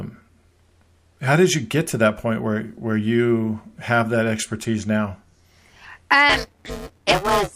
how did you get to that point where where you have that expertise now? Um, it was